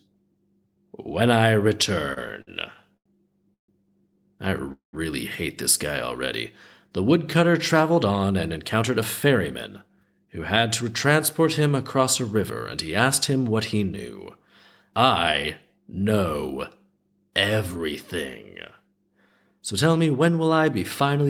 When I return. I really hate this guy already. The woodcutter traveled on and encountered a ferryman who had to transport him across a river, and he asked him what he knew. I know everything. So tell me, when will I be finally